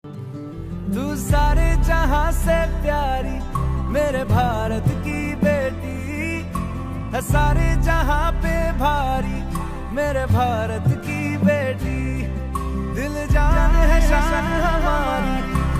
तू सारे जहां से प्यारी मेरे भारत की बेटी है सारे जहां पे भारी मेरे भारत की बेटी दिल जान है शान हमारी